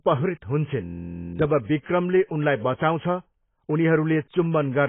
अपहृत हुन्छिन्, जब विक्रमले उनलाई बचाँउछ, उनीहरूले चुम्बन